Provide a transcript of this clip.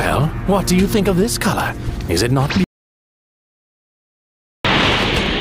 well, what do you think of this color? Is it not